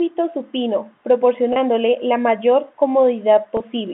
supino, proporcionándole la mayor comodidad posible.